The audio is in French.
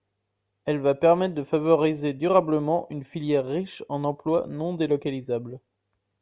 Elle va permettre de favoriser durablement une filière riche en emplois non délocalisables.